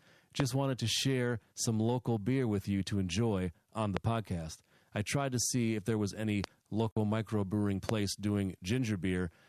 just wanted to share some local beer with you to enjoy on the podcast. I tried to see if there was any local microbrewing place doing ginger beer,